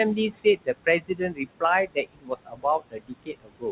M Lee said the president replied that it was about a decade ago